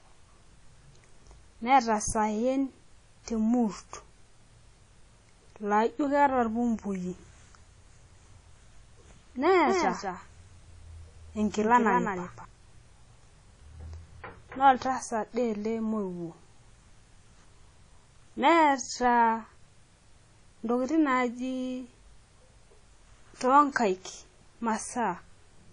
imunabneeta isaen temurs laijo keeta irpumbui neeta enkila naripa na oltasat ele moruobneeta ntokitin naji tonkaik irmasaa